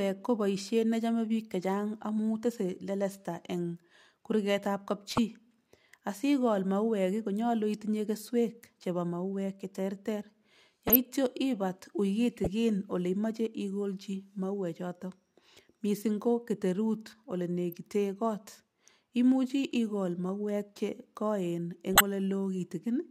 ko boisiet nechome biik chachang' amu tese lelesta eng' kurgetab kapchi. Asikool mauek, ko nyolu itinye keswek chebo mauek che terter. Yoityo ibat wui kitigin ole imoche ikolji mauek choto, missing ko keterut ole negiten koot. Imuchi ikool mauek chekoen eng' oleloo kitigin,